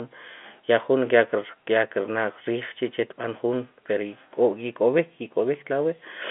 ya jun kya krna' rij che chi' tb'an jun, ikob'k, ikob'k tlawi'